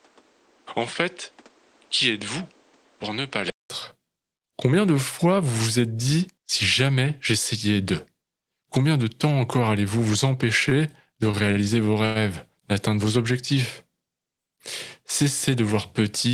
En fait, qui êtes-vous pour ne pas l'être Combien de fois vous vous êtes dit si jamais j'essayais de Combien de temps encore allez-vous vous empêcher de réaliser vos rêves, d'atteindre vos objectifs Cessez de voir petit